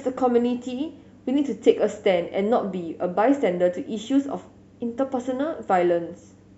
a community we need to take a stand and not be a bystander to issues of interpersonal violence